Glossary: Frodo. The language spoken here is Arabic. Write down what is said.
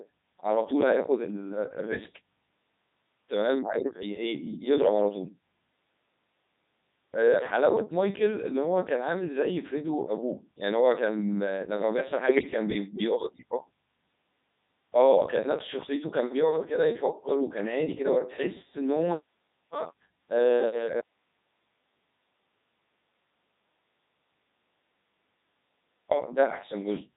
على طول هياخد ال- الريسك تمام هيروح ي- ي- يضرب على طول آه، حلاوة مايكل اللي هو كان عامل زي فريدو أبوه يعني هو كان آه، لما بيحصل حاجة كان بي- بيقعد اه كان نفس شخصيته كان بيقعد كده يفكر وكان هادي كده وتحس ان هو آه، بصراحه ده احسن جزء